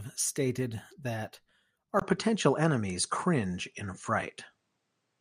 stated that "our potential enemies cringe in fright".